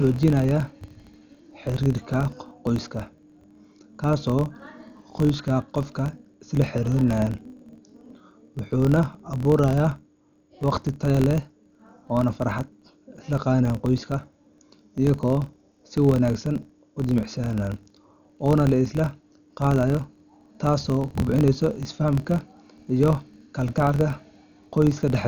dheer, jimicsiga wadajirka ah wuxuu xoojiyaa xiriirka qoyska, wuxuuna abuurayaa waqti tayo leh oo la isla qaato, taasoo kobcisa is-fahamka iyo kalgacalka qoyska